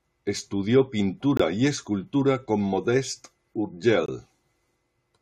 Estudió pintura y escultura con Modest Urgell.